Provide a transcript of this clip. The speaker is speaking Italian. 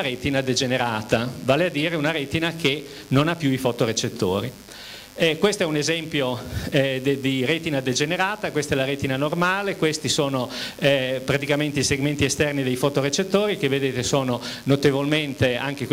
retina degenerata, vale a dire una retina che non ha più i fotorecettori. Eh, questo è un esempio eh, de, di retina degenerata, questa è la retina normale, questi sono eh, praticamente i segmenti esterni dei fotorecettori che vedete sono notevolmente, anche